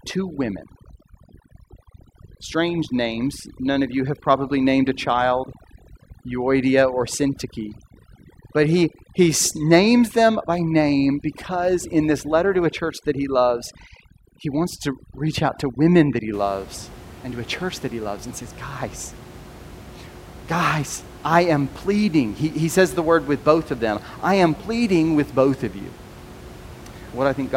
two women. Strange names. None of you have probably named a child Euodia or Syntyche. But he, he names them by name because in this letter to a church that he loves, he wants to reach out to women that he loves and to a church that he loves and says, Guys, guys, I am pleading. He, he says the word with both of them. I am pleading with both of you. What I think